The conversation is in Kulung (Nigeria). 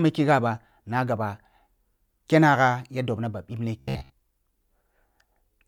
kigha ba na gaba kenagha ya dobna ba bibne kene